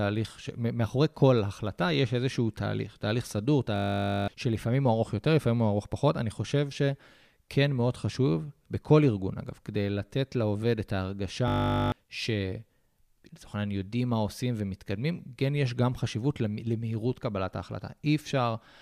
תהליך, מאחורי כל החלטה יש איזשהו תהליך, תהליך סדור, תהליך שלפעמים הוא ארוך יותר, לפעמים הוא ארוך פחות. אני חושב ש... כן מאוד חשוב, בכל ארגון אגב, כדי לתת לעובד את ההרגשה ש... לצורך העניין יודעים מה עושים ומתקדמים, כן יש גם חשיבות למהירות קבלת ההחלטה. אי אפשר